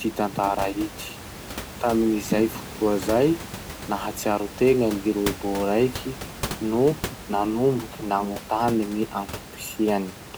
tantara ity: Tamin'izay fotoa zay, nahatsiaro tena gny robot raiky, no nanomboky nanotany gny antom-pisiany.